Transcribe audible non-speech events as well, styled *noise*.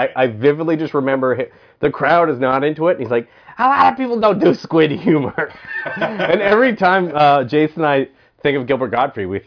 right. I, I, vividly just remember the crowd is not into it, and he's like, a lot of people don't do squid humor. *laughs* and every time uh, Jason and I think of Gilbert Gottfried, we